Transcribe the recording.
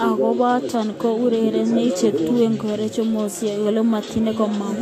akobochoto ko urerenik che tuen kokorogtoe mososiek, kole matindo kamanut.